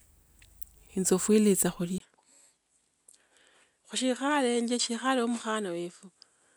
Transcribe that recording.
inzofu ili tsakhuria, khushilo khaelenje she khalo kha mukana wefwa,